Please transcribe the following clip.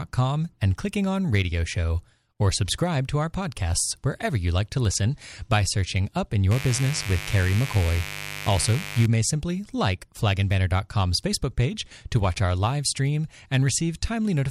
and clicking on Radio Show, or subscribe to our podcasts wherever you like to listen by searching Up in Your Business with Kerry McCoy. Also, you may simply like flagandbanner.com's Facebook page to watch our live stream and receive timely